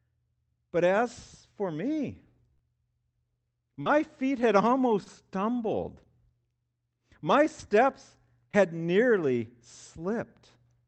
But as for me, my feet had almost stumbled. My steps had nearly slipped.